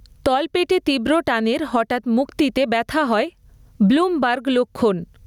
তলপেটে তীব্র টানের হঠাৎ মুক্তিতে ব্যথা হয়, ব্লুমবার্গ লক্ষণ।